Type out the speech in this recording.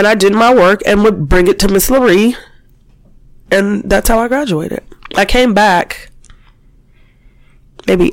I did my work and would bring it to Miss Laurie. And that's how I graduated. I came back maybe